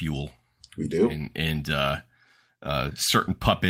fuel. We do. And, and uh, uh, certain puppets